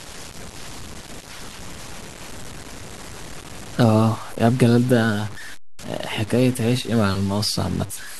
اه ايهاب جلال ده حكاية عشق مع المقصة عامة